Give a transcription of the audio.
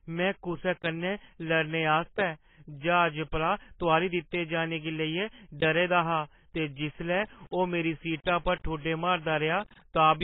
में कुसै कन्नै लड़ने आस्तै ज्हाजै परा तुआरी दित्ते जाने गी लेइयै डरे दा हा ते जिसलै ओह् मेरी सीटा पर ठुड्डे मारदा रेहा तां